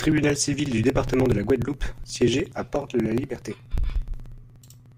tribunal civil du département de la Guadeloupe siégeait à Port-de-la-Liberté.